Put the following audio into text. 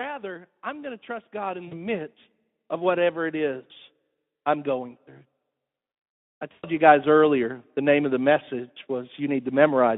rather I'm going to trust God in midst of whatever it is I'm going through. I told you guys earlier the name of the message was you need to memorize